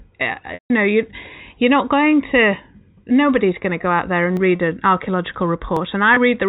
uh, know you you're not going to nobody's going to go out there and read an archaeological report. And I read the